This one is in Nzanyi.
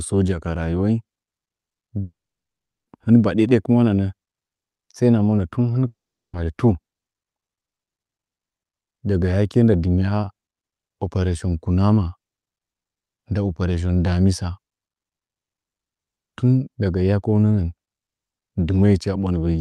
sojo ka rayuwain hin ba ɗyaɗyak mwananɚ sai na monɚ tɨm hinka primary two daga yake nda dɨmyaa oparetion kunama nda oparetion damisa tun daga yakeu nɚɚ dɨmɚɚchi a bwandɨvɚgi